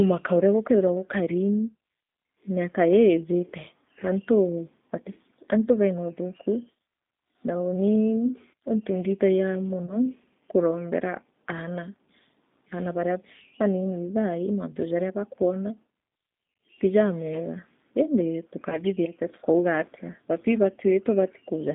uria gakeethira gukani miakaii ijite antu ut antu beenoothuku na uunii untu nthithagia mono ikurombiria aana aana baria baanini thaii mantu jaria bakwona tii jameega indi tukathithiatia tukauga atia nao batwi ibatwi